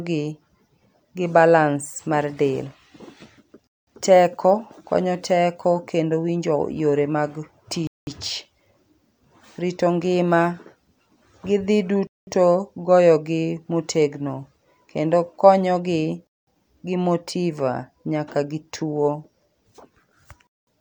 gi balance mar del. Teko, konyo teko kendo winjo yore mag tich, rito ngima gi dhi duto goyogi motegno kendo konyogi gi motiva nyaka gi tuo